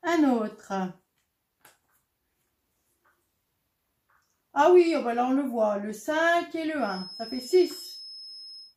Un autre. Ah oui, oh bah, là on le voit, le 5 et le 1, ça fait 6.